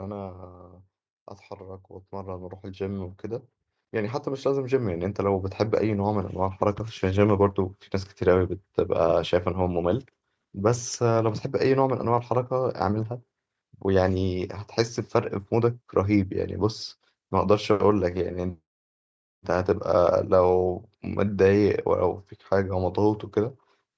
انا اتحرك واتمرن واروح الجيم وكده يعني حتى مش لازم جيم يعني انت لو بتحب اي نوع من انواع الحركه عشان الجيم برضو في ناس كتير قوي بتبقى شايفه ان هو ممل بس لو بتحب اي نوع من انواع الحركه اعملها ويعني هتحس بفرق في مودك رهيب يعني بص ما اقدرش اقول لك يعني انت هتبقى لو متضايق ولو فيك حاجة ومضغوط وكده